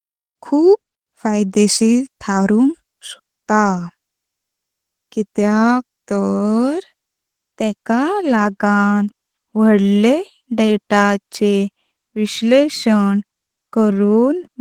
खूप फायदेशीर ठारून शकता, कित्याक तर स्टेका लागण वोडले डेटा चे विश्लेषण करून